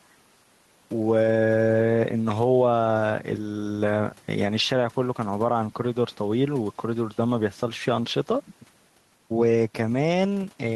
وان هو ال... يعني الشارع كله كان عبارة عن كوريدور طويل والكوريدور ده ما بيحصلش فيه أنشطة وكمان